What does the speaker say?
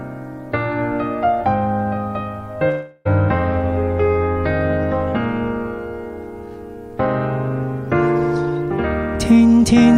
天天